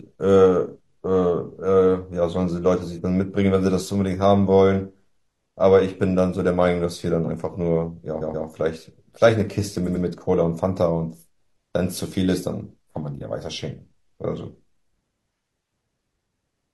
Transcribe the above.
äh, äh, äh, ja, sollen die Leute sich dann mitbringen, wenn sie das unbedingt haben wollen. Aber ich bin dann so der Meinung, dass wir dann einfach nur, ja, vielleicht, vielleicht eine Kiste mit Cola und Fanta und wenn es zu viel ist, dann kann man die ja weiter schenken oder so.